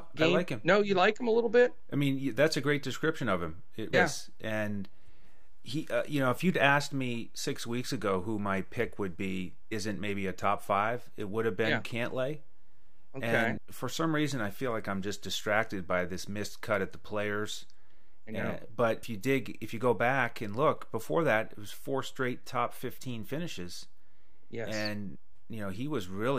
game. I like him. No, you like him a little bit. I mean, that's a great description of him. It is, yeah. and he, uh, you know, if you'd asked me six weeks ago who my pick would be isn't maybe a top five, it would have been yeah. Cantlay. Okay. And for some reason, I feel like I'm just distracted by this missed cut at the players. Uh, but if you dig, if you go back and look, before that, it was four straight top 15 finishes. Yes. And, you know, he was really